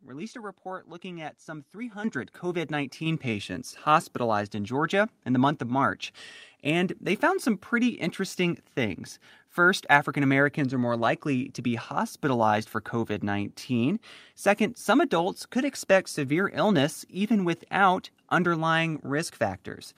released a report looking at some 300 COVID 19 patients hospitalized in Georgia in the month of March. And they found some pretty interesting things. First, African Americans are more likely to be hospitalized for COVID 19. Second, some adults could expect severe illness even without underlying risk factors.